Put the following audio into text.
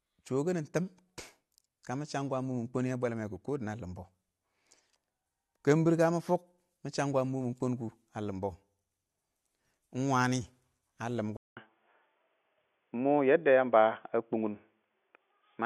shɔkɪnɪ tɪm kə ɪng chə ɪng wɔɔn kwən yɛ bwelmɛ kʊ, kɔ dɪn ə lɪmbɔ kəmbɪr ɪng kə mʊ fʊk mɪ chəb kwan mʊ mɪ kwən kʊ ə lɪmbɔ ɪng wənɪ ə lɪm kʊ mə ɪng mɔ mʊ yəmbə ə kʊngyɪn mə